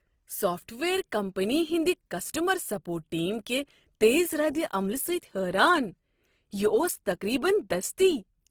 Soft ware company ہنٛدِ customer support team کہ تیز ردعمل سۭتۍ حٲران ۔ یہ اوس تقریبا دٔستی!